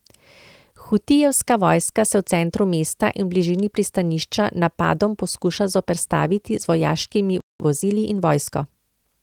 Hutijevska vojska se v centru mesta in v bližini pristanišča napadom poskuša zoperstaviti z vojaškimi vozili in vojsko.